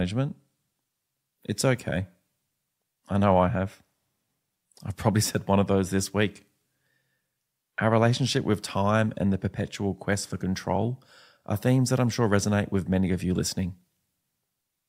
management? It's okay. I know I have. I've probably said one of those this week. Our relationship with time and the perpetual quest for control are themes that I'm sure resonate with many of you listening.